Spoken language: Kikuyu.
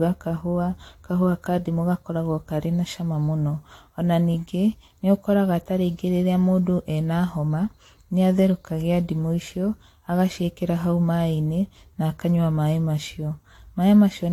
kahũa, kahũa ka ndimũ gakoragwo karĩ na cama mũno. Ona ningĩ, nĩ ũkoraga tarĩngĩ rĩrĩa mũndũ ena homa, nĩ atherũkagia ndimũ icio, agaciĩkĩra hau maĩ-inĩ, na akanyua maĩ macio. Maĩ macio